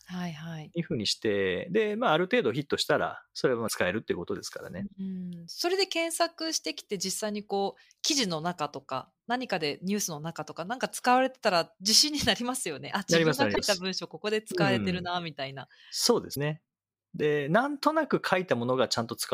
はいはい。いうふうにして、で、まあある程度ヒットしたら、それは使えるっていうことですからね。うん。それで検索してきて実際にこう、記事の中とか、何かでニュースの中とか、なんか使われてたら自信になりますよね。あ、自分がいた文章ここで使われてるな、みたいな、うん、そうでね。で、なんとなく書いたものがちゃんと使